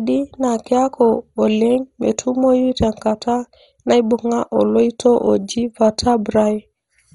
na kiaku oleng metumoyu tenkata naibunga oloito oji vertebrae.